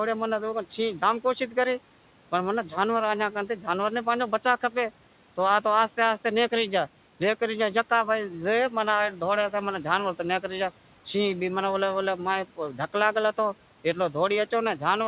دہوڑیا شینہں جام کوشش کری پر جھالوا ناں ڈیں، جانوراں ناں پانجو بچا کھپے تو آہستے آہستے نیکری گیا، نیکری گیا، ڈے جاں دہوڑیں ماناں جانور تو نیکری گیا، شینہں تو ماناں دھک لاگل ہتو ایتو دہوڑی ناں ہگتو ماناں جانور